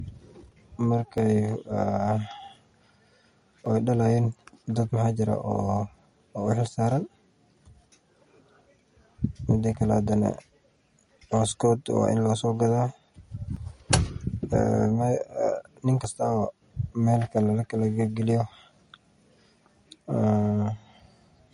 marki aay dalaan dad maxaa jiraa u xil saaran cooskoda waa in lasoo gadaa nin kasta meel kale lagala geliyo